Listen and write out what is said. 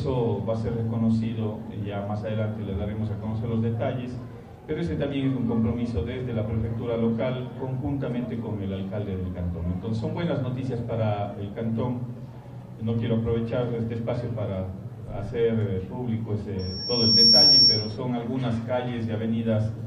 Eso va a ser reconocido, ya más adelante le daremos a conocer los detalles, pero ese también es un compromiso desde la prefectura local conjuntamente con el alcalde del cantón. Entonces son buenas noticias para el cantón, no quiero aprovechar este espacio para hacer eh, público ese, todo el detalle, pero son algunas calles y avenidas